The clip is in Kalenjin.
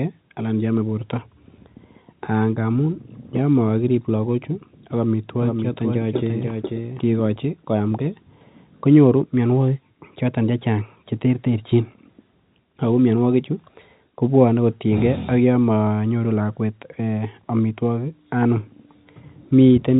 yome borto angamun yon mokirip lagochu ak amitwogichoton chekegochi koyamnge konyoru mianwogik choton che chang cheterterchin ago mianwogichu kobwane kotienge ak yon manyoru lakwet ee amitwogik anum. Miten